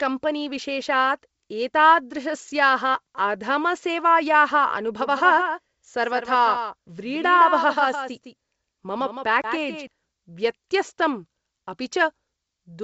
कम्पेनीविशेषात् एतादृशस्याः अधमसेवायाः अनुभवः सर्वथा व्रीडावहः अस्ति, मम प्याकेज् व्यत्यस्तं, अपि च